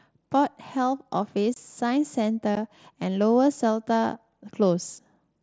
Port Health Office Science Centre and Lower Seletar Close